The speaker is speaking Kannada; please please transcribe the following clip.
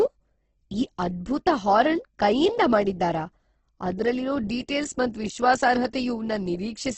ಈ ಅದ್ಬುತ ಹಾರನ್ ಕೈಯಿಂದ ಮಾಡಿದ್ದಾರಾ? ಅದ್ರಲ್ಲಿರೋ ಡೀಟೇಲ್ಸ್ ಮತ್ ವಿಶ್ವಾಸಾರ್ಹತೆಯು ನನ್